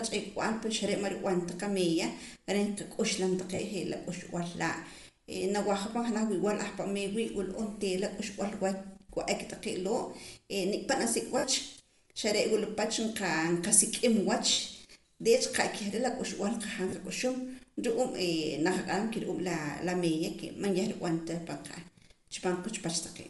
qach'eb'aal xare' man rib'an ta qameeya reh nqak'uxlam je' la k'uxb'al laa' nawaaja pan janaj wii'wal ahpa' meer wii' wula onteera la k'uxb'al wa'ak taqee' loo' nik'pa' nasik' wach xare' wula pach nqa nqasik'im wach deech qa'keh re' la k'uxb'al nqajaam nqak'uxum ru'um naqaq'aram ke ru'um la meeya ke man yah nrib'an ta pan qa chi paa quxpach taqee'